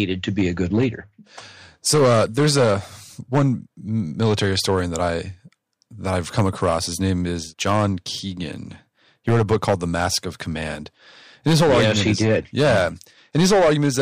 needed to be a good leader. So uh, there's a one military historian that I that I've come across. His name is John Keegan. He wrote a book called The Mask of Command. And his whole yes, argument he is, did. Yeah. And his whole argument is